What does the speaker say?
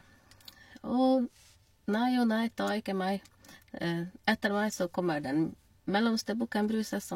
Å nei og nei, ta ikke meg, etter meg så kommer den m mellomste bukken Bruse, som